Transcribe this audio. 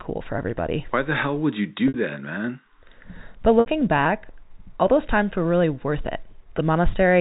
uncool for everybody. Why the hell would you do that, man? But looking back, all those times were really worth it the monastery